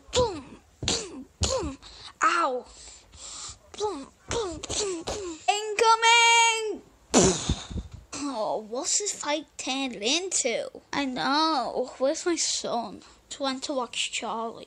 boom, boom, ow, boom, boom, boom, boom. Incoming! oh, what's this fight turned into? I know. Where's my son? To went to watch Charlie,